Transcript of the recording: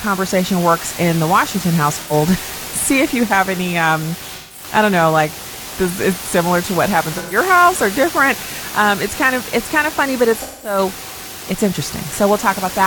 conversation works in the Washington household. See if you have any, um, I don't know, like this is similar to what happens your house or different. Um, it's kind of it's kind of funny, but it's also it's interesting. So we'll talk about